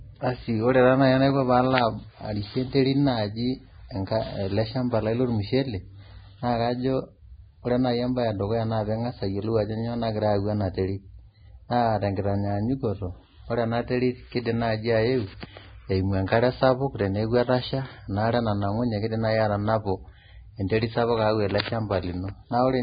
Ore enaiko pee arishie enterit olchamba lai lormushele, naa pee ing'as ayiolou ajo kanyio nagira ayau ena terit. Naa tenkitanyanyukoto, ore ena terit kiidim naaji ayeu eimu enkare sapuk teneeku etasha, ina are nanang'unye keidim nai atanapu enterit sapuk aau ele shamba lino. Naa ore